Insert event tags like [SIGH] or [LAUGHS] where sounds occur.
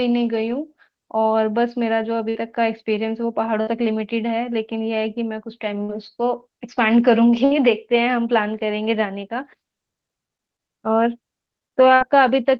नहीं गई हूँ और बस मेरा जो अभी तक का एक्सपीरियंस है वो पहाड़ों तक लिमिटेड है लेकिन यह है कि मैं कुछ टाइम में उसको एक्सपैंड करूंगी [LAUGHS] देखते हैं हम प्लान करेंगे जाने का और तो आपका अभी तक